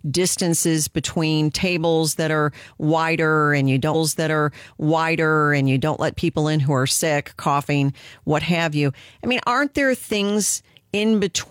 distances between tables that are wider and you don't let people in who are sick, coughing, what have you. I mean, aren't there things in